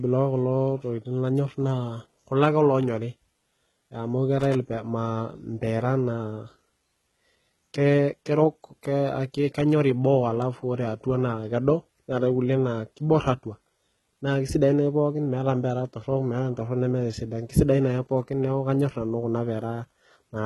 ookulo tokiting lanyor naa kulo ake loonyori, amu keetae ma mpeera naa ke kerok, ke kenyori boo alafu ore atua naa kedo neetae kulie naa kibor atua, naa kisidain naai pookin meeta mpeera ntorok, meetae intorono nemeetae esidai, kisidain ake pookin neeku kanyor nanu kuna mpera